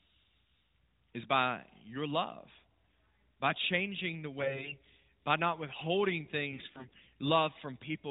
is by your love, by changing the way, by not withholding things from love from people